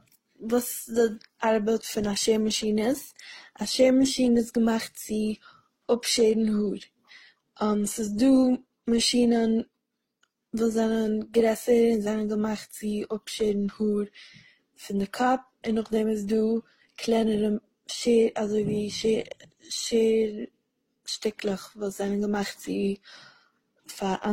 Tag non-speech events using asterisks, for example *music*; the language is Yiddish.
וואס די ארבעט פון א שער מאשין איז. א שער מאשין איז געמאכט צו אפשערן האר. *hesitation* ס'איז דא מאשינען וואס זענען גרעסער און זענען געמאכט צו אפשערן האר פון די קאפ, און נאכדעם איז דא קלענערע מ- שער- אזויווי שער- שער... שטיקלעך וואס זענען געמאכט צו- פאר